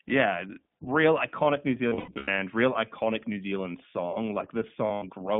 yeah, real iconic New Zealand band, real iconic New Zealand song. Like this song, growing